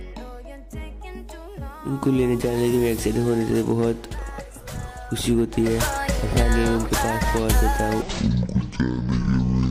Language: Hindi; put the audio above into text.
उनको लेने जाने लेकिन एक्सीडेंट होने से बहुत खुशी होती है आसानी उनके पास पहुँच जाता हूँ उनको जाने के में